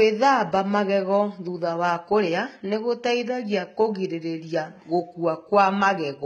Gwíthamba magego thutha wa kũrĩa nĩ gũteithagia kũgirĩrĩria gũkua kwa magego.